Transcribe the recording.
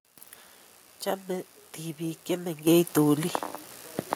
Chame tibiik chemengech doli--